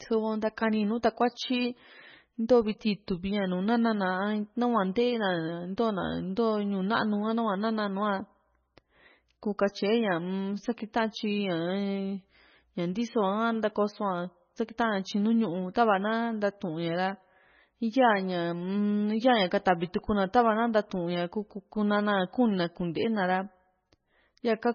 sóo ntakani nùù takuatyi ntoo viti ni tuvía na´na ná nahua ntee na ntoo na nto ñuu na´nu nahua nana nu´a kuu katye ñaa sakita tyi ñaa ña ntiso´a koso´a sakita tyi nùù ñu´u tava na ntatuu ña ra íyaa ñaa-m yaa ña katavitu´na tava na ntauu tukuá kuu na´na ña kuni na kuntee na ra ya kaku